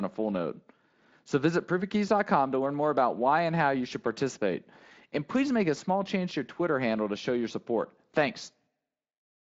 a full node. So visit proofofkeys.com to learn more about why and how you should participate. And please make a small change to your Twitter handle to show your support. Thanks.